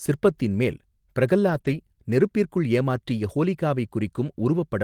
சிற்பத்தின் மேல் பிரகலாத்தை நெருப்பிற்குள் ஏமாற்றிய ஹோலிகாவை குறிக்கும் உருவப்படம்